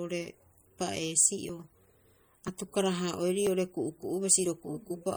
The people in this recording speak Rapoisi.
roo'ore pa'eesi'o, atukara- haa'oerii oo'ore ku'uku'u basi ro ku'uku'u'upa